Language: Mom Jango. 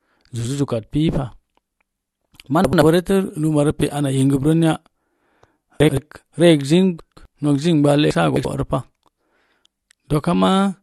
zuk zukat piipa masnabo retə lummarə pe’ ana yingəb rənya rek ree yig zingb ho zingba le'ek sa go'rəpa doka ma